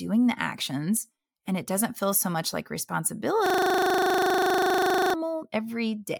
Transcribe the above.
doing the actions. And it doesn't feel so much like responsibility normal everyday.